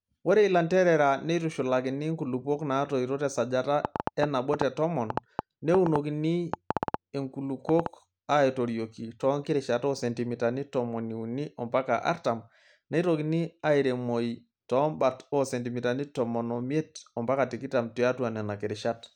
Ore ilanterera neitushulakini nkulupuok natoito tesajata enabo te tomon, neunokini enkulukuok aaitorioki too nkirishat oo sentimitani tomoni uni ompaka artam neitokini airemoi toombat oo sentimitani tomon omiet ompaka tikitam tiatua nena kirishat.